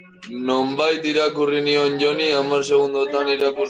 Nonbait irakurri nion Joni hamar segundotan irakurtzeko